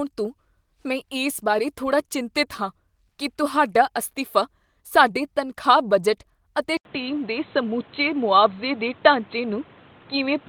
ਤੋਂ, ਮੈਂ ਇਸ ਬਾਰੇ ਥੋੜ੍ਹਾ ਚਿੰਤਤ ਹਾਂ ਕੀ ਤੁਹਾਡਾ ਅਸਤੀਫਾ ਸਾਡੇ ਤਨਖਾਹ ਬਜਟ ਅਤੇ ਟੀਮ ਦੇ ਸਮੁੱਚੇ ਮੁਆਵਜ਼ੇ ਦੇ ਢਾਂਚੇ ਨੂੰ ਕਿਵੇਂ